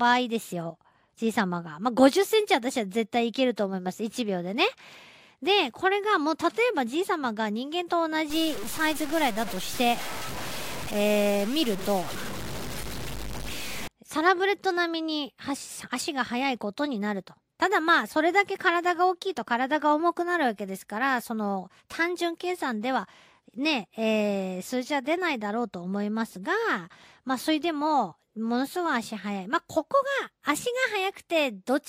場合ですよ。じいさまが。まあ、50センチ私は絶対いけると思います。1秒でね。で、これがもう例えばじいさまが人間と同じサイズぐらいだとして、えー、見ると、サラブレッド並みに足が速いことになると。ただまあ、それだけ体が大きいと体が重くなるわけですから、その単純計算ではね、えー、数字は出ないだろうと思いますが、まあ、それでも、ものすごい足速い。まあ、ここが、足が速くて、どっち